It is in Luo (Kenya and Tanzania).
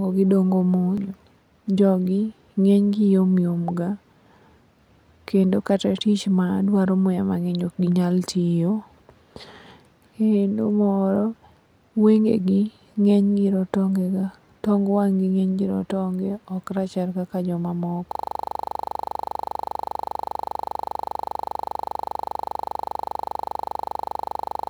gidobgo mos. Jogi ng'enygi yom yom ga kendo kata tich madwaro muya mang'eny ok ginyal tiyo. Kendo moro, wengegi ng'enygi rotonge ga tong wang'gi ng'enygi rotonge ok rachar kaka jomamoko.